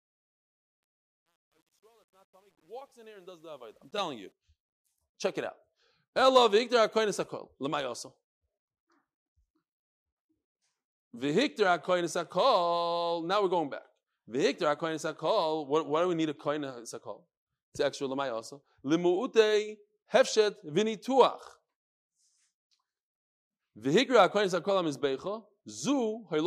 amal. Uh, that's the tame. Now a uh, Yisrael. That's not tame. Walks in here and does the avodah. I'm telling you. Check it out. Ella v'hikter hakoynis hakol l'mayoso. V'hikter hakoynis hakol. Now we're going back. V'hikter hakoynis hakol. What, do we need a koynis hakol? It's extra lamai also. Limu'ute hefshet vinituach. V'higra akonis akolam is beicho. Zu